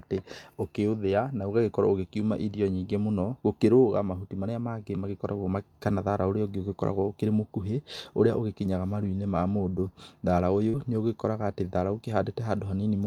atĩ ũkĩũthĩa na ũgagĩkorwo ũkauma irio nyingĩ mũno gũkĩrũga mahuti marĩ mangi magĩkoragwo kana thaara ũrĩa ungĩ ũgĩkoragwo ũkĩrĩ mũkuhĩ, ũrĩa ũgĩkinyaga maru-inĩ ma mũndu. Thaara ũyũ nĩũgikoraga atĩ thaara ukĩhandĩte handũ hanini